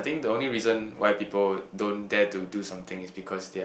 think the only reason why people don't dare to do something is because they